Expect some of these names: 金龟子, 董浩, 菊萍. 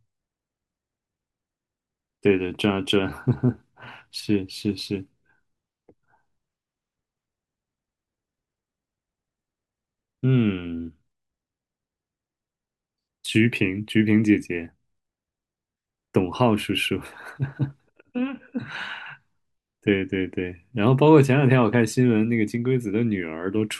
对对，这这 是是是，嗯，菊萍菊萍姐姐，董浩叔叔，对对对。然后包括前两天我看新闻，那个金龟子的女儿都出